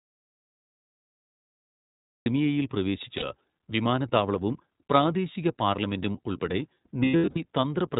ക്രിമിയയിൽ പ്രവേശിച്ച്, വിമാനത്താവളവും പ്രാദേശിക പാർലമെന്റും ഉൾപ്പെടെ നിരവധി